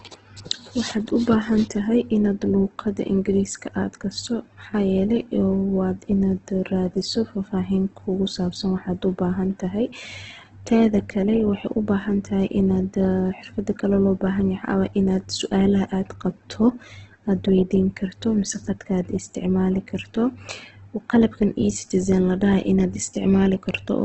Waxaad ubahan tahay inaad luqada kasto, teeda kale waxaad ubahan tahay inaad sualaha weydinaa karto, qalabka inaad isticmaali karto,